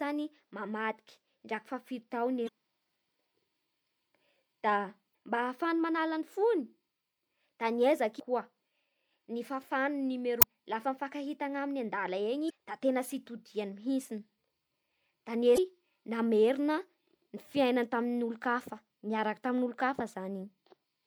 mamadiky draky fa firy tao Da mba ahafahany manala ny fony da niezaky koa nifafany ny nimerony. Lafa mifankahita anaminy andala eny da tena tsy itodihany mihintsiny. Da niezaky namerina ny fifainany tamin'ny olon-kafa. Niaraky tamin'ny olon-kafa zany i.